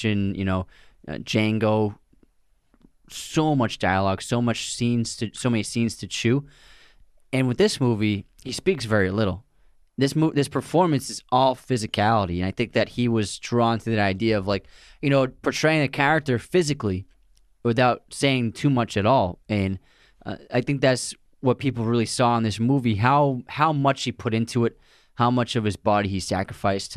you know, uh, Django. So much dialogue, so much scenes, to, so many scenes to chew. And with this movie, he speaks very little. This mo- this performance is all physicality, and I think that he was drawn to that idea of like, you know, portraying a character physically without saying too much at all. And uh, I think that's what people really saw in this movie how how much he put into it, how much of his body he sacrificed to